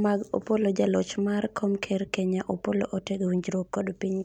mag Opollo, jaloch mar kom ker Kenya Opollo otego winjruok kod piny